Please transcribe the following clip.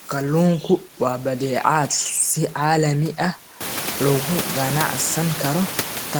Kalluunku waa badeecad si caalami ah looga ganacsan karo,